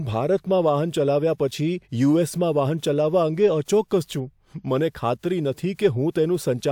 ભારતમાં વાહન ચલાવ્યા પછી યુ.એસ.માં વાહન ચલાવવા અંગે અચોક્કસ છું. મને ખાતરી નથી કે હું તેનું સંચાલન